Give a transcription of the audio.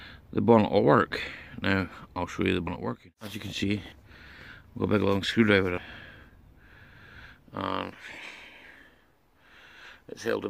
the bonnet will work. Now, I'll show you the bonnet working. As you can see, I've got a big long screwdriver in And it's held